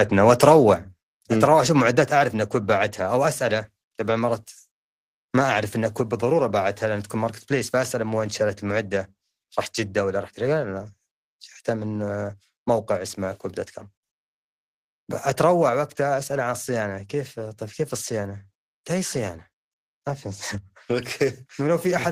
واتروع اتروع اشوف معدات اعرف ان اكويب باعتها او اساله طبعا مرات ما اعرف ان اكون بالضروره باعتها لان تكون ماركت بليس فاسال من وين شريت المعده رحت جده ولا رحت لا لا شفتها من موقع اسمه كوب دوت كوم اتروع وقتها اسال عن الصيانه كيف طيب كيف الصيانه؟ اي صيانه؟ ما في اوكي ولو في احد